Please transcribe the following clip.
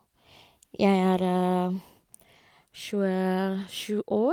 Jeg er tjuesju år.